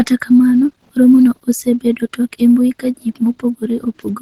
kata kamano, romono osebedo twak e mbui ka jii mopogore opogore